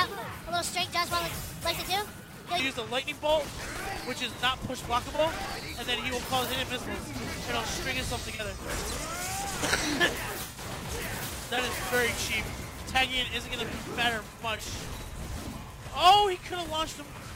out. A little strength Josh Wong likes to do. He'll use the lightning bolt, which is not push blockable and then he will cause hidden missiles, and I'll string himself together. that is very cheap. Tagian isn't going to matter much. Oh, he could have launched him.